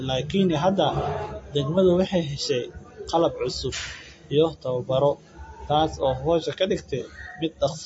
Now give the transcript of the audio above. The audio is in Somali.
Lakin hada bulshada